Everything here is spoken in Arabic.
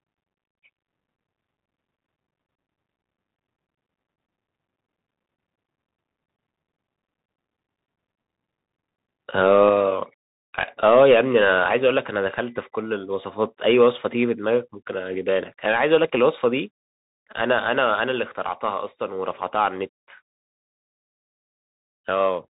اه اه يا ابني انا عايز اقول لك انا دخلت في كل الوصفات اي وصفه تيجي في دماغك ممكن اجيبها لك انا عايز اقول لك الوصفه دي انا انا انا اللي اخترعتها اصلا ورفعتها على النت اه